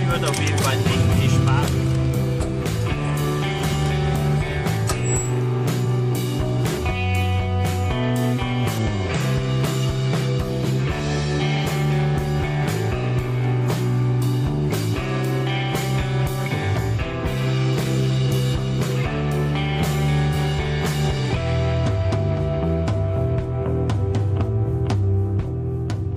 wird auf jeden Fall nicht, nicht sparen.